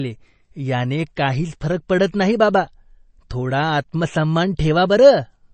याने काहीच फरक पडत नाही, बाबा. थोडा आत्मसन्मान ठेवा, बरं!